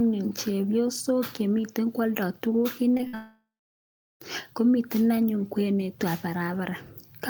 anyun chepyosok chemiten kwaldai tuguuk, kit ne komiten anyun kwenetab barabara, ko